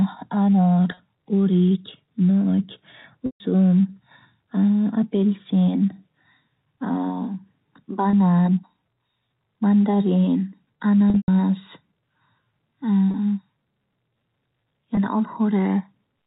anor, o'rik, nok, uzum apelsin, banan, mandarin, ananas yana olxo'ri.